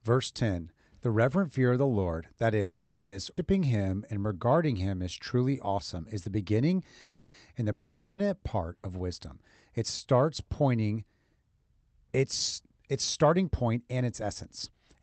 Verse 10 the reverent fear of the Lord, that is, worshiping Him and regarding Him as truly awesome, is the beginning and the preeminent part of wisdom. It starts pointing, its, its starting point and its essence.